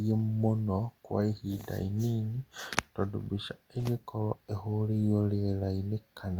mũno kwa ihinda inin tondũ mbica ĩngĩkorwo ĩhũrĩirwo rĩera-inĩ kana